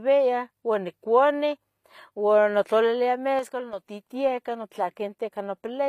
ua nicuni, ua notlalilia mescual no titieca notlaquente nopileso